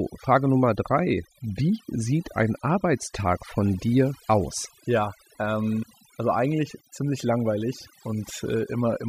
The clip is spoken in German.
Frage Nummer drei. Wie sieht ein Arbeitstag Alltag von dir aus? Ja, ähm, also eigentlich ziemlich langweilig und äh, immer,